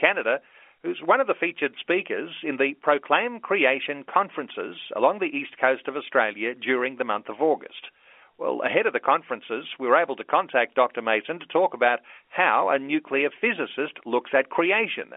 Canada who's one of the featured speakers in the Proclaim Creation conferences along the east coast of Australia during the month of August. Well, ahead of the conferences, we were able to contact Dr. Mason to talk about how a nuclear physicist looks at creation